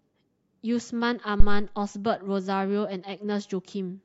Yusman Aman Osbert Rozario and Agnes Joaquim